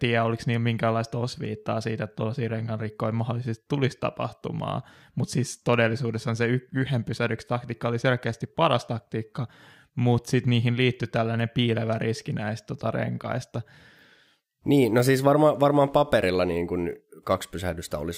tiedä, oliko niin minkäänlaista osviittaa siitä, että tuollaisia renkanrikkoja mahdollisesti tulisi tapahtumaa, mutta siis todellisuudessa se yhden pysähdyksen taktiikka oli selkeästi paras taktiikka, mutta sitten niihin liittyi tällainen piilevä riski näistä tota renkaista. Niin, no siis varma, varmaan paperilla niin kuin kaksi pysähdystä olisi